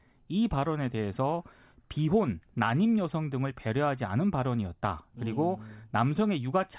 이 발언에 대해서 비혼, 난임 여성 등을 배려하지 않은 발언이었다. 그리고 음. 남성의 육아